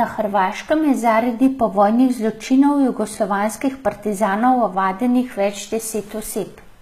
Na Hrvaškem je zaradi povojnih zločinov jugoslovanskih partizanov ovadenih več deset oseb.